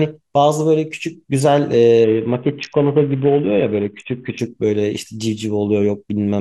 bazı böyle küçük güzel e, maket çikolata gibi oluyor ya böyle küçük küçük böyle işte civciv oluyor yok bilmem